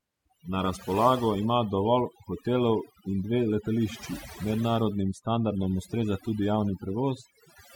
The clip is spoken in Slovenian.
Na razpolago ima dovolj hotelov in dve letališči, mednarodnim standardom ustreza tudi javni prevoz.